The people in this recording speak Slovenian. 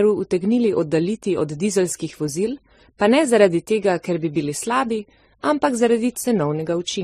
utegnili oddaljiti od dizelskih vozil, pa ne zaradi tega, ker bi bili slabi, ampak zaradi cenovnega